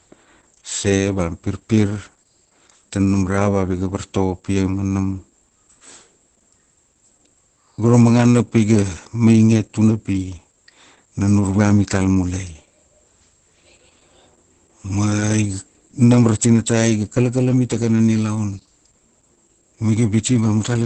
share ba pirpir tanam ra ava amital ga vartovo upia ma nam. Go ra managana paiga mainge tuana pi, na nurvue amital mule. Ma nam ra tinatan iga kalakalami ta kana nilaun, ma iga biti ba amutala